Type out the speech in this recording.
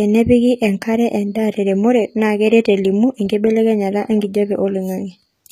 enepiki enkare endaa te remore naa keret elimu ekibelekenya enkijape oloingange